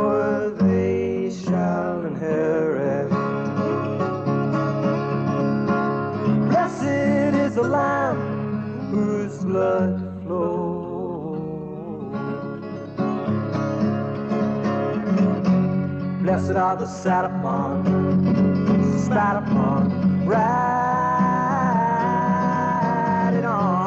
for they shall inherit. Blessed is the Lamb whose blood flows. Blessed are the sat upon, spat upon, right.